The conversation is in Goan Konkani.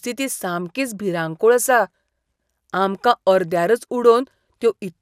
सामकीच भिरांकूळ आसा! आमकां अर्द्यारच उडोवन त्यो इतले